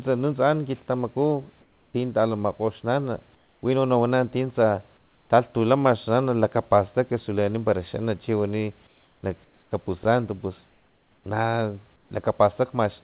nuntsa an kilhtamaku tin talamakgo xnana wino nawana ti tsa lhaltu lama xnana lakapsatak xnana leeni parak xanat chiwani nak kaposanto pus na lakapastakma